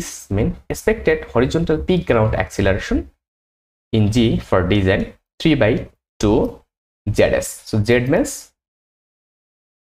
is mean expected horizontal peak ground acceleration in G for DZ 3 by 2 ZS. So Z means